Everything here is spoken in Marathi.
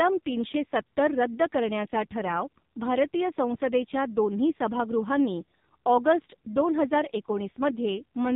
तीनशे सत्तर रद्द करण्याचा ठराव भारतीय संसदेच्या दोन्ही सभागृहांनी ऑगस्ट दोन हजार एकोणीस मध्ये